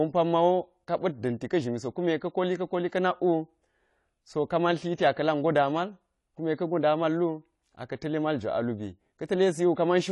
gon pamma wo ka ɓa̱t da̱nti ka̱ zhimi so kuma ka̱ koli ka̱ koli ka̱ nakwu so ka man tliti a ka lak ngo da mal kume ka̱ ngo da mal wu aka̱ ta̱le mal jwa a lubi ka̱ ta̱le siwo ka man shuk